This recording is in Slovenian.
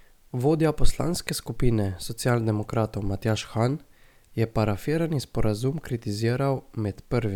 Vodja poslanske skupine socialdemokratov Matjaž Han je parafirani sporazum kritiziral med